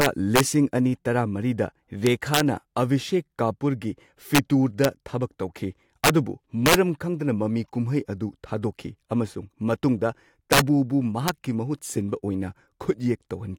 ꯂꯤꯁꯤꯡ ꯑꯅꯤ ꯇꯔꯥꯃꯔꯤꯗ, ꯔꯦꯈꯥꯅ ꯑꯚꯤꯁꯦꯛ ꯀꯥꯄꯨꯔꯒꯤ ꯐꯤꯇꯨꯔꯗ ꯊꯕꯛ ꯇꯧꯈꯤ, ꯑꯗꯨꯕꯨ ꯃꯔꯝ ꯈꯪꯗꯅ ꯃꯃꯤ ꯀꯨꯝꯍꯩ ꯑꯗꯨ ꯊꯥꯗꯣꯛꯈꯤ ꯑꯃꯁꯨꯡ ꯃꯇꯨꯡꯗ ꯇꯥꯕꯨꯕꯨ ꯃꯍꯥꯛꯀꯤ ꯃꯍꯨꯠ ꯁꯤꯟꯕ ꯑꯣꯏꯅ ꯈꯨꯠꯌꯦꯛ ꯇꯧꯍꯟꯈꯤ꯫